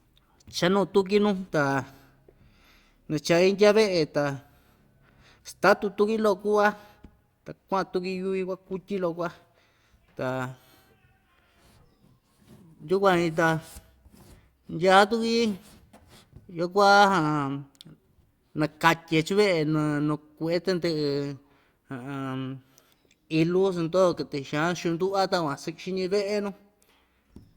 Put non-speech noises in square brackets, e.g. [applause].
Chanu'un tuki nu ta nachai ndya ve'e ta statu tuki lo'o ku'va ta kua'an tuki yuvi kuakutyi lo'o ku'a ta yukuan‑ñi ta ndya tuki iyo ku'a [hesitation] nakatye chuve'e na [unintelligible] nuku'e tɨndɨ'ɨ [hesitation] ilu van sando kɨtɨ xan xundu'va takuan sik xiñi ve'e nu